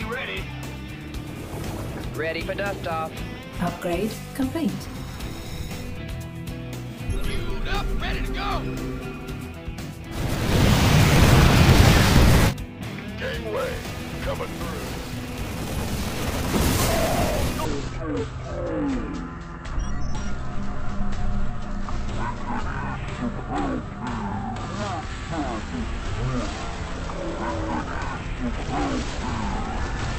ready. Ready for dust off. Upgrade complete. Queued up, ready to go! Gangway, coming through. Go, go, go! We could use some help here. Let's have a play. We could use some help here.